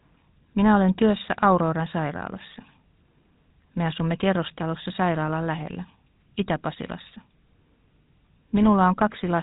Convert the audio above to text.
Minä olen työssä Auroran sairaalassa. Me asumme kerrostalossa sairaalan lähellä, Itä-Pasilassa. Minulla on kaksi